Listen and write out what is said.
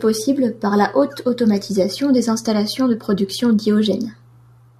possible par la haute automatisation des installations de production d'Iogen.